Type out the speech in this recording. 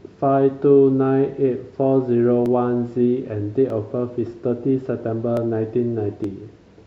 five two nine eight four zero one Z and date of birth is thirty September nineteen ninety